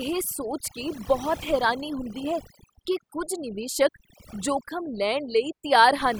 ਇਹ ਸੋਚ ਕੇ ਬਹੁਤ ਹੈਰਾਨੀ ਹੁੰਦੀ ਹੈ ਕੀ ਕੁੱਝ ਨਿਵੇਸ਼ਕ ਜੋਖ਼ਮ ਲੈਣ ਲਈ ਤਿਆਰ ਹਨ।